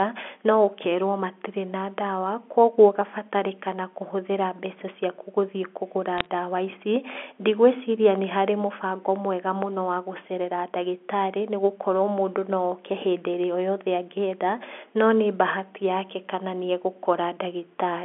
no ũkerwo matirĩ na ndawa, kwoguo ũgabatarĩkana kũhũthĩra mbeca ciaku gũthiĩ kũgũra ndawa ici, ndigwĩciria nĩ harĩ mũbango mwega mũno wa gũcerera ndagĩtarĩ, nĩ gũkorwo mũndũ no oke hĩndĩ o ĩrĩa yothe angĩenda no nĩ bahati yake kana nĩ egũkora ndagĩtarĩ.